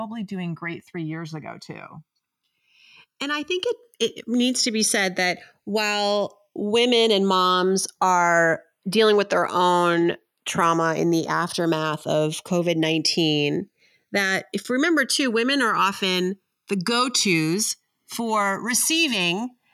doing great 3 years ago too. And I think it it needs to be said that while women and moms are dealing with their own trauma in the aftermath of COVID-19 that if remember too women are often the go-tos for receiving